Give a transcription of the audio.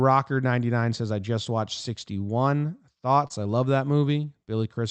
Rocker 99 says, I just watched 61. Thoughts? I love that movie. Billy Crystal